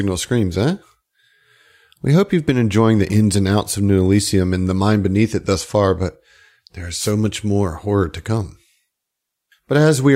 Signal Screams, eh? We hope you've been enjoying the ins and outs of New Elysium and the mind beneath it thus far, but there is so much more horror to come. But as we